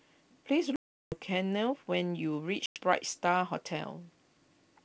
please look Keanna when you reach Bright Star Hotel